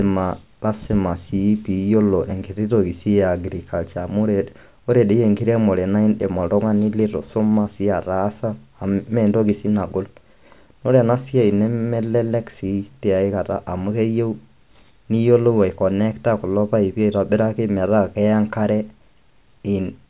lazima sii piiyolo enkiti toki sii e agriculture amu ore ore dii enkiremore naa iindim oltung'ani litu isoma sii ataasa amu mee entoki sii nagol. Ore ena siai nemelelek sii tiai kata amu keyeu niyolou aiconnecta kulo paipi aitobiraki metaa keya enkare in